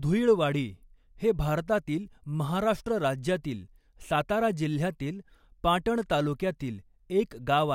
धुईळवाडी हे भारतातील महाराष्ट्र राज्यातील सातारा जिल्ह्यातील पाटण तालुक्यातील एक गाव